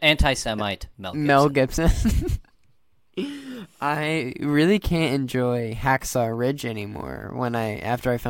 anti-Semite Mel Gibson. Mel Gibson. I really can't enjoy Hacksaw Ridge anymore when I after I